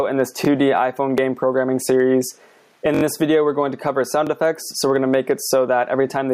in this 2D iPhone game programming series. In this video we're going to cover sound effects, so we're going to make it so that every time the